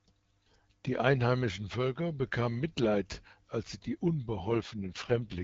Die einheimischen Völker bekamen Mitleid, als sie die unbeholfenen Fremdlinge